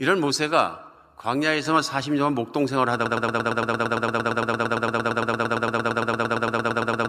이런 모세가 광야에서만 40년간 목동생활을 하다